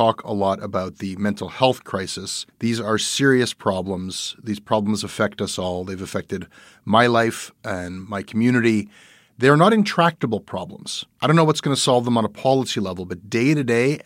talk a lot about the mental health crisis. These are serious problems. These problems affect us all. They've affected my life and my community. They are not intractable problems. I don't know what's going to solve them on a policy level, but day to day,